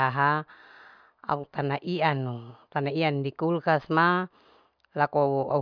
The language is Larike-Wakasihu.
mejahaha au tana iaanu ianu di kulkas ma laku au